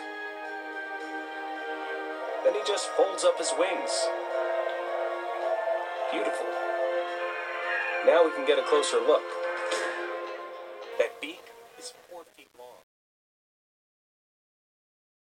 Then he just folds up his wings. Beautiful. Now we can get a closer look. That beak is four feet long. If you tossed him a three